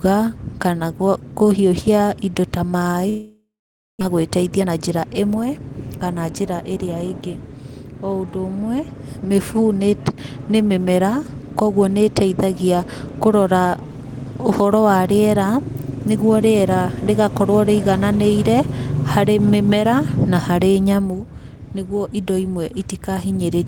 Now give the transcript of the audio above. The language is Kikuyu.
kana kũhĩũhia indo ta maaĩ magwĩteithia na njĩra imwe kana njĩra ĩrĩa ingĩ. O ũndũ ũmwe mĩbũũ nĩ mĩmera kogũo nĩ ĩteithagia kũrora ũhoro wa rĩera nĩgũo rĩera rĩgakorwo rĩigananĩire harĩ mĩmera na harĩ nyamũ nĩgũo indo imwe itakahinyĩrĩrĩe